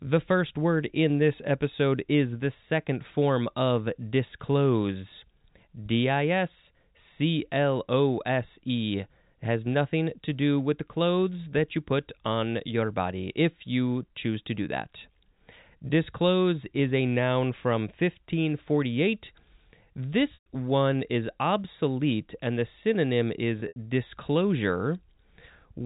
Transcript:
The first word in this episode is the second form of disclose. D I S C L O S E has nothing to do with the clothes that you put on your body if you choose to do that. Disclose is a noun from 1548. This one is obsolete and the synonym is disclosure